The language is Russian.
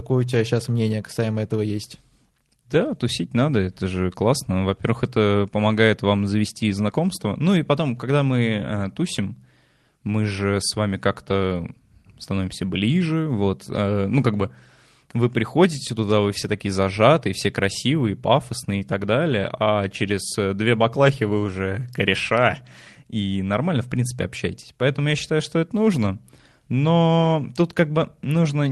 какое у тебя сейчас мнение касаемо этого есть? Да, тусить надо, это же классно. Во-первых, это помогает вам завести знакомство. Ну и потом, когда мы э, тусим, мы же с вами как-то становимся ближе, вот, э, ну как бы вы приходите туда, вы все такие зажатые, все красивые, пафосные и так далее, а через э, две баклахи вы уже кореша, и нормально, в принципе, общаетесь. Поэтому я считаю, что это нужно — но тут как бы нужно